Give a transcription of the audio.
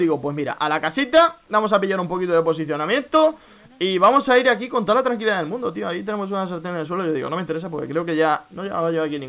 digo, pues mira, a la casita, vamos a pillar un poquito de posicionamiento y vamos a ir aquí con toda la tranquilidad del mundo, tío. Ahí tenemos una sartén en el suelo. Yo digo, no me interesa porque creo que ya no llevaba yo aquí